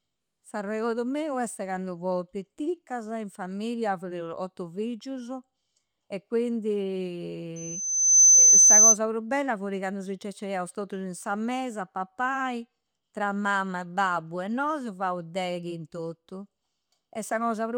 S'arregodu meu este candu fuao pitticcasa, in famiglia fuadeusu otto figgioso. E quindi sa cosa pru bella fudi candu si cecceiausu tottusu in sa mesa a pappai. Tra mamma, babbu e nosu fuau deghi in tottu, e sa cosa pru